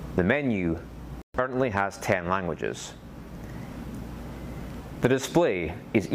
The menu currently has 10 languages. The display is